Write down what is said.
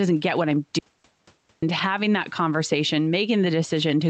doesn't get what I'm having that conversation, making the decision to